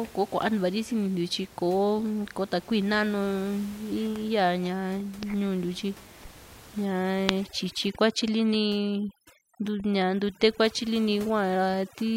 kò´o kuantuari sinintiu tyi kò´o takui nanu nyaa ñaa ñuu ntiu tyi ñaa tyityi kuatyi ni ntute kuatyi ni hua ra ti